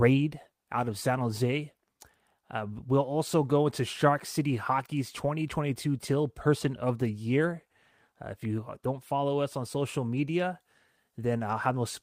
trade out of San Jose. Uh, we'll also go into Shark City Hockey's 2022 TEAL Person of the Year. Uh, if you don't follow us on social media, then I'll have no